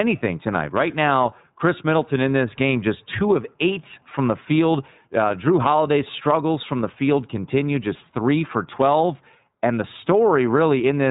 anything tonight. Right now, Khris Middleton in this game, just two of eight from the field. Uh, Jrue Holiday's struggles from the field continue, just three for 12. And the story, really, in this